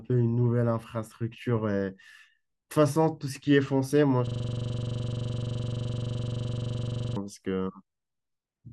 peu une nouvelle infrastructure. Et... De toute façon, tout ce qui est foncé, moi, je parce que